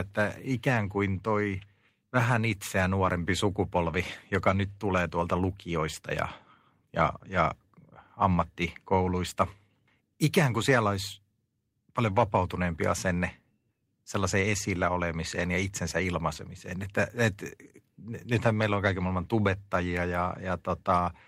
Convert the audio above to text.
että ikään kuin toi – vähän itseä nuorempi sukupolvi, joka nyt tulee tuolta lukioista ja, ja, ja ammattikouluista. Ikään kuin siellä olisi paljon vapautuneempi asenne sellaiseen esillä olemiseen ja itsensä ilmaisemiseen. Että, et, nythän meillä on kaiken maailman tubettajia ja, ja tota,